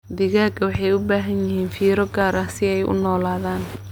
Digaagga waxay u baahan yihiin fiiro gaar ah si ay u noolaadaan.